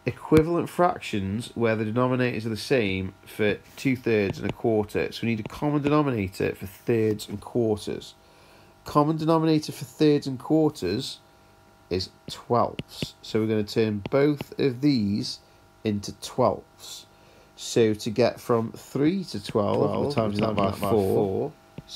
equivalent fractions where the denominators are the same for two thirds and a quarter. So we need a common denominator for thirds and quarters. Common denominator for thirds and quarters is twelfths. So we're going to turn both of these into twelfths. So to get from 3 to 12, we're timesing that by 4.